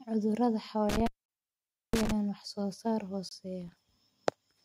Cudurada xayawaanku keenaan wax-soo-saar hooseeya.